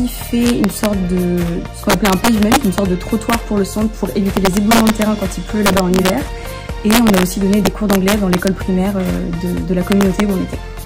fait une sorte de, ce qu'on appelait un pavement, une sorte de trottoir pour le centre pour éviter les éboulements de terrain quand il pleut là-bas en mm. hiver. Et on a aussi donné des cours d'anglais dans l'école primaire euh, de, la communauté où on était.